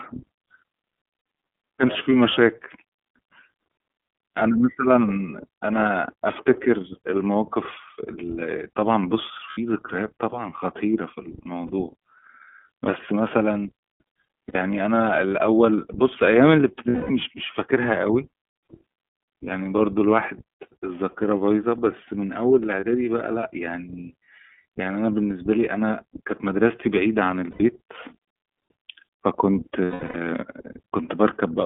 كانش في مشاكل انا مثلا انا افتكر المواقف اللي طبعا بص في ذكريات طبعا خطيرة في الموضوع بس مثلا يعني انا الاول بص ايام الابتدائي مش مش فاكرها قوي يعني برضو الواحد الذاكره بايظه بس من اول الاعدادي بقى لا يعني يعني انا بالنسبه لي انا كانت مدرستي بعيده عن البيت فكنت آه، كنت بركب بقى